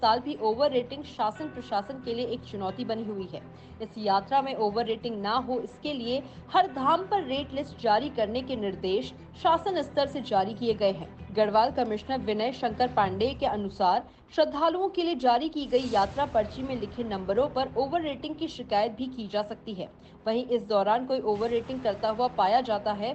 साल भी over rating शासन प्रशासन के लिए एक चुनौती बनी हुई है इस यात्रा में ओवर रेटिंग ना हो इसके लिए हर धाम पर रेट लिस्ट जारी करने के निर्देश शासन स्तर से जारी किए गए हैं गढ़वाल कमिश्नर विनय शंकर पांडेय के अनुसार श्रद्धालुओं के लिए जारी की गई यात्रा पर्ची में लिखे नंबरों पर ओवर रेटिंग की शिकायत भी की जा सकती है वहीं इस दौरान कोई ओवर रेटिंग करता हुआ पाया जाता है